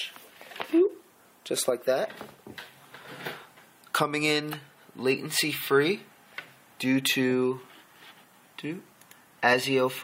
just like that. Coming in latency free due to ASIO4ALL